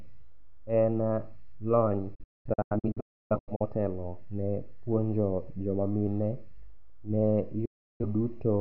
en lony kata migawono motelo ne puonjo jo mamine ne duto